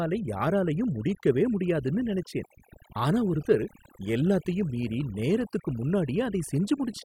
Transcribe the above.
யாராலையும் முடிக்கவே முடியாதுன்னு நினைச்சேன், ஆனா ஒருத்தர் எல்லாத்தையும் மீறி நேரத்துக்கு முன்னாடியே அதை செஞ்சு